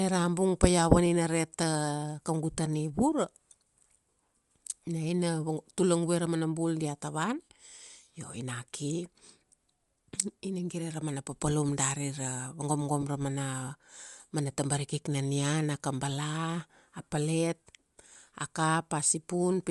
ra bung pa iau vaninare ta, kaugu ta nivuara, na ina tulangvue ra mana bul diata vana, io ina ki, ina gire ra mana papalum dari ra, vagomgom ra mana tabarikik na nian, a kabala, a pelet, a cup, a sipun, pi